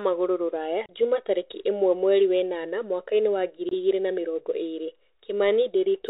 magũrũ Ruraya Juma tarĩ ki ĩ mwe mweri wenana mwakainĩ wa ngiri igĩ rĩ na mĩ rongo ĩ rĩ : Kimani, Ndiritu,